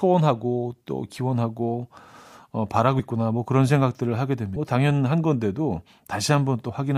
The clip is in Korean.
소원하고 또 기원하고 어, 바라고 있구나. 뭐 그런 생각들을 하게 됩니다. 뭐 당연한 건데도 다시 한번 또 확인하게